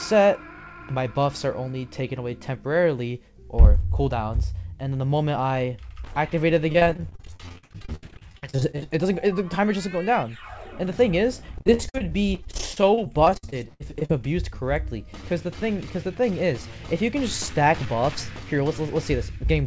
reset, my buffs are only taken away temporarily, or cooldowns, and then the moment I activate it again, it just, it, it doesn't, it, the timer just isn't going down. And the thing is, this could be so busted if, if abused correctly. Because the thing because the thing is, if you can just stack buffs, here let's, let's, let's see this. Getting